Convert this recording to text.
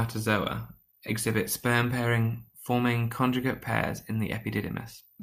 spermatozoa exhibit sperm-pairing, forming conjugate pairs in the epididymis.